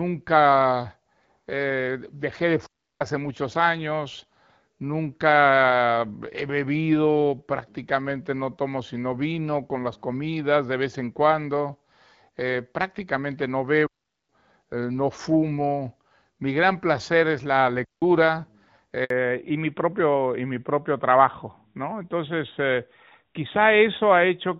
nunca eh, dejé de hace muchos años, nunca he bebido, prácticamente no tomo sino vino con las comidas de vez en cuando, eh, prácticamente no bebo, eh, no fumo. Mi gran placer es la lectura y, mi propio, y mi propio trabajo, ¿no? Entonces, quizá eso ha hecho